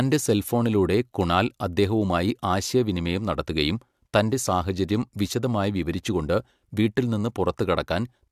തന്റെ സെൽഫോണിലൂടെ കുണാൽ അദ്ദേഹവുമായി ആശയവിനിമയം നടത്തുകയും തൻ്റെ സാഹചര്യം വിശദമായി വിവരിച്ചുകൊണ്ട് വീട്ടിൽനിന്ന് പുറത്തുകടക്കാൻ